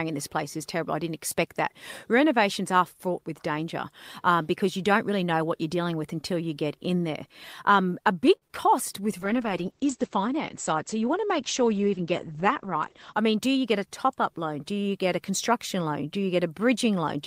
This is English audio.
in this place is terrible. I didn't expect that. Renovations are fraught with danger um, because you don't really know what you're dealing with until you get in there. Um, a big cost with renovating is the finance side, so you want to make sure you even get that right. I mean, do you get a top up loan? Do you get a construction loan? Do you get a bridging loan? Do